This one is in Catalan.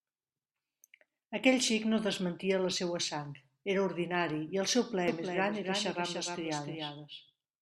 Aquell xic no desmentia la seua sang; era ordinari, i el seu plaer més gran era xarrar amb les criades.